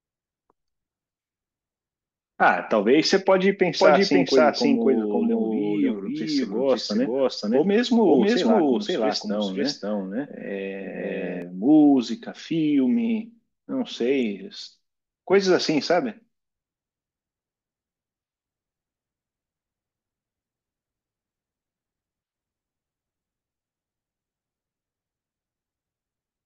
Ah, talvez você pode pensar assim em coisas como ler um livro, não sei se você gosta, né? Ou mesmo, sei lá, como sugestão, né? É, música, filme, não sei, coisas assim, sabe?